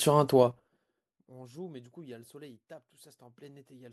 sur un toit. On joue, mais du coup, il y a le soleil, il tape, tout ça, c'était en plein été, il y a le